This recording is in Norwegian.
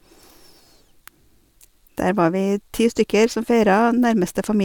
Der var vi ti stykker som feira, nærmeste